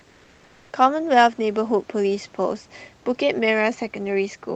Commonwealth Neighbourhood Police Post Bukit Merah Secondary School